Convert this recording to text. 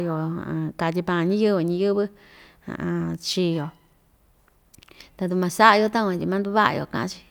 katyi maa ñiyɨvɨ ñiyɨ́vɨ chii‑yo tatu ma‑sa'a‑yo takuan tyi ma‑nduva'a‑yo ka'an‑chi